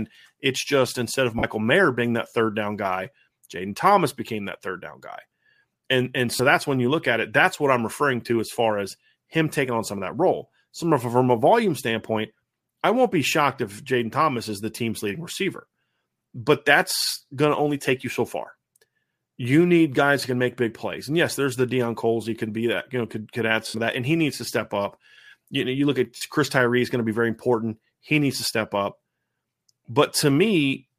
It's just instead of Michael Mayer being that third down guy, Jayden Thomas became that third down guy. And and so that's when you look at it. That's what I'm referring to as far as him taking on some of that role. So from a volume standpoint, I won't be shocked if Jayden Thomas is the team's leading receiver, but that's going to only take you so far you need guys who can make big plays. And yes, there's the Dion Coles. He can be that, you know, could, could add some of that. And he needs to step up. You know, you look at Chris Tyree is going to be very important. He needs to step up. But to me,